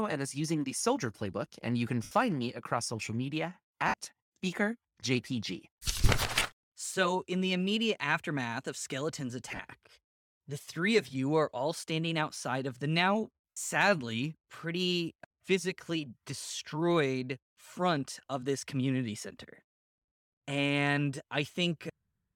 and is using the Soldier playbook, and you can find me across social media at SpeakerJPG. So, in the immediate aftermath of Skeleton's attack, the three of you are all standing outside of the now, sadly, pretty physically destroyed front of this community center. And I think